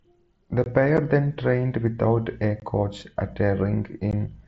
The pair then trained without a coach at a rink in